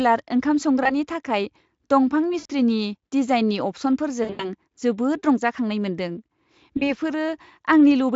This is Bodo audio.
ओंखाम संग्रानि थाखाय दंफां मिसट्रिनि डिजाइननि अपशनफोरजों आं जोबोद रंजाखांनाय मोनदों। बेफोरो आंनि